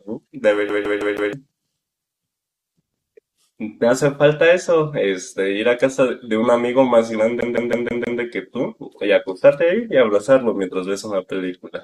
¿no? Debería. Te hace falta eso, este, ir a casa de de un amigo más grande que tú y acostarte ahí y abrazarlo mientras ves una película.